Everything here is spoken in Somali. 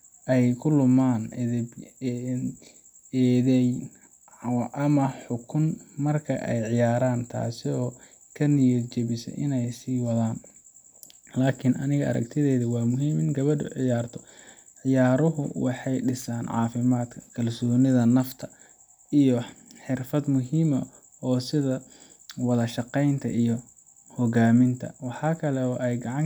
ay la kulmaan eedayn ama xukun marka ay ciyaarayaan, taasoo ka niyad jebisa in ay sii wadaan. Laakiin aniga aragtideyda, waa muhiim in gabadhu ciyaarto. Ciyaaruhu waxay dhisaan caafimaadka, kalsoonida nafta, iyo xirfado muhiim ah sida wada shaqeynta iyo hoggaaminta. Waxa kale oo ay gacan